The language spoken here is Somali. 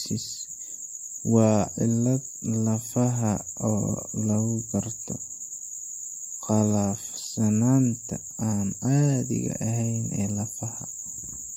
waa cillad lafaha oo lagu garto qallafsanaanta aan caadiga ahayn ee lafaha (osteosclerosis).